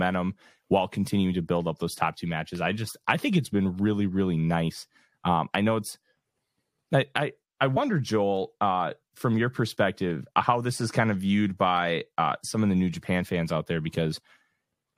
momentum while continuing to build up those top two matches. I just, I think it's been really, really nice. Um, I know it's, I, I, I wonder, Joel, uh, from your perspective uh, how this is kind of viewed by uh, some of the New Japan fans out there because